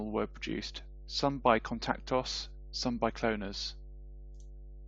were produced, some by Contactos, some by cloners.